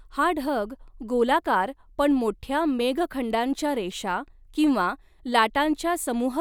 हा ढग गोलाकार पण मोठ्या मेघखंडांच्या रेषा किंवा लाटांच्या